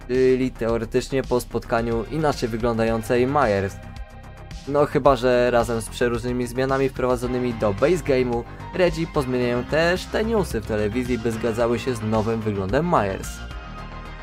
czyli teoretycznie po spotkaniu inaczej wyglądającej Myers. No chyba, że razem z przeróżnymi zmianami wprowadzonymi do base game'u, Reggie pozmieniają też te newsy w telewizji, by zgadzały się z nowym wyglądem Myers.